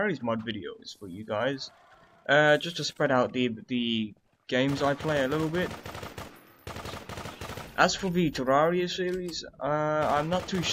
Garry's Mod videos for you guys. Uh, just to spread out the the games I play a little bit. As for the Terraria series, uh, I'm not too sure